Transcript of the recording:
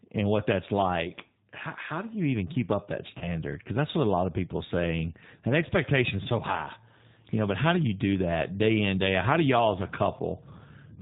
and what that's like. How, how, do you even keep up that standard? Because that's what a lot of people are saying. That expectation is so high, you know. But how do you do that day in day out? How do y'all as a couple